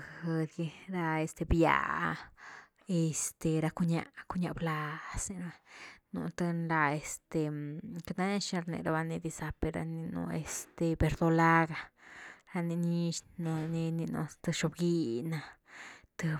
zetbundy gy este, ra bya, ra cuñah, cuñah blaaz rninu, nú tëny la este queity nandia xina rniaba ni diza per este verdolaga ra nii nix nani rninu, th xobginy na, th